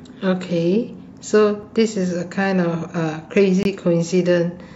okay so this is a kind of uh crazy coincidence